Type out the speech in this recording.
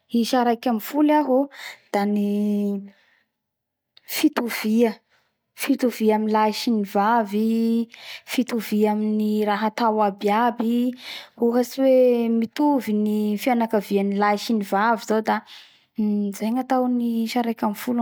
isa raiky mbifolo iaho o da ny fitovia fitovia amy lahy sy ny vavy fitovia amy raha atao iaby iaby ohatsy hoe mitovy ny fianakavia ny lahy sy ny vavy zao da zay ny gnatao isa raiky ambifolo